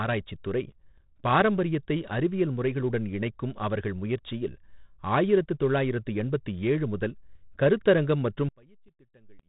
ஆராய்ச்சித் துறை, பாரம்பரியத்தை அறிவியல் முறைகளுடன் இணைக்கும் அவர்கள் முயற்சியில், ஆயிரத்து தொள்ளாயிரத்து எண்பத்து ஏழு முதல் கருத்தரங்கம் மற்றும் பயிற்சி திட்டங்கள்